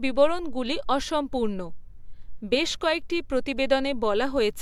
বিবরণগুলি অসম্পূর্ণ, বেশ কয়েকটি প্রতিবেদনে বলা হয়েছে